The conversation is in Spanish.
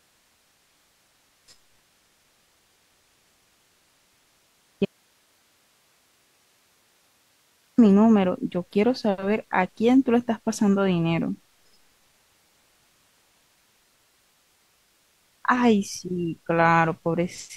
Ya mi número. Yo quiero saber a quién tú le estás pasando dinero. Ay, sí, claro,